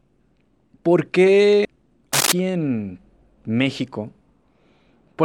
¿Por qué aquí en México